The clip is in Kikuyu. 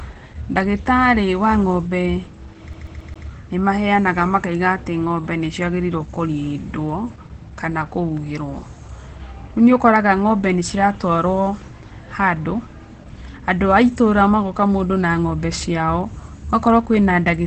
ndagĩtarĩ wa ng'ombe nĩ maheyana makaiga atĩ ng'ombe nĩ ciagĩrĩirwo kũrindwo, kana kũhuhĩrwo. Rĩu nĩ ũkoraga ng'ombe nĩ nĩ ciratwarwo handũ, andũ a itũra magoka mũndũ na ng'ombe ciao, akorwo kwĩna